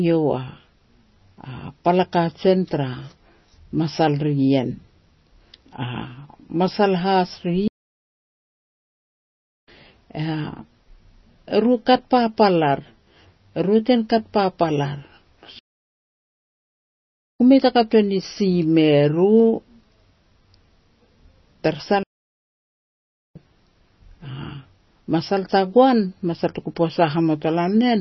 Eiau a-a pal a kajen tara masal ri ien. A masal has ri eru e kat papal ar, eru ten kat papal ar, ku mei taka tuan si me ru, tarasah Masal tagoan, masal tuku posa hamatolan en